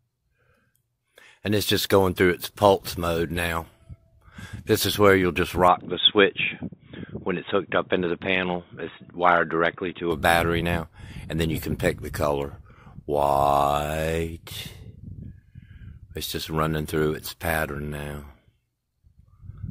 and it's just going through its pulse mode now. This is where you'll just rock the switch when it's hooked up into the panel. It's wired directly to a battery now, and then you can pick the color. White. It's just running through its pattern now.